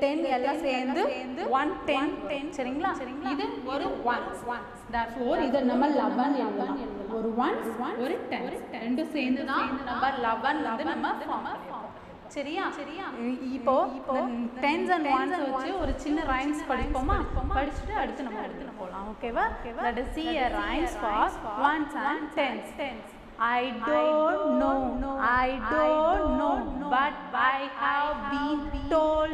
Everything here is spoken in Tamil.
இந்த டென் எல்லாம் சேர்ந்து ஒன் டென் வரும் சரிங்களா இது ஒரு ஒன்ஸ் தேர்ஃபோர் இதை நம்ம லவன் எழுதலாம் ஒரு ஒன்ஸ் ஒரு டென்ஸ் ரெண்டும் சேர்ந்து தான் நம்ம லவன் வந்து நம்ம ஃபார்ம் பண்ணியிருக்கோம் சரியா இப்போது இந்த டென்ஸ் அண்ட் ஒன்ஸை வச்சு ஒரு சின்ன ரைம்ஸ் படிப்போமா படிச்சுட்டு அடுத்து நம்ம உள்ளே போகலாம் ஓகேவா that is see a rhymes for ones and tens I don't know I don't know but I have been